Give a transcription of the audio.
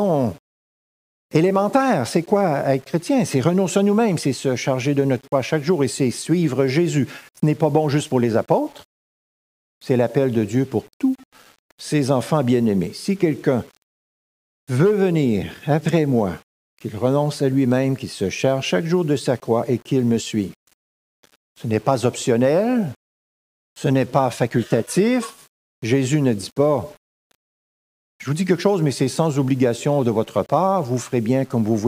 disons, élémentaire. C'est quoi être chrétien? C'est renoncer à nous-mêmes, c'est se charger de notre croix chaque jour et c'est suivre Jésus. Ce n'est pas bon juste pour les apôtres, c'est l'appel de Dieu pour tous ses enfants bien-aimés. Si quelqu'un veut venir après moi, qu'il renonce à lui-même, qu'il se charge chaque jour de sa croix et qu'il me suive. Ce n'est pas optionnel, ce n'est pas facultatif. Jésus ne dit pas je vous dis quelque chose, mais c'est sans obligation de votre part, vous ferez bien comme vous